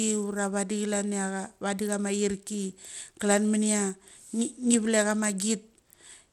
ura vadi klan ia vadi klan ia ma vadi kama airik. Klan munia ngi, ngi vlek ama git.